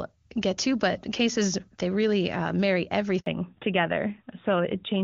get to but cases they really uh, marry everything together so it